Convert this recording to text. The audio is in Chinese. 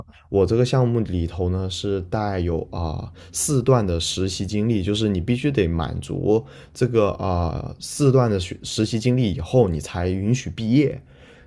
我这个项目里头呢是带有啊、四段的实习经历，就是你必须得满足这个啊、四段的学实习经历以后，你才允许毕业。